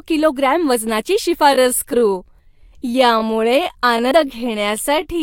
Kilogram वजनाची शिफारस करू. यामुळे आनंद घेण्यासाठी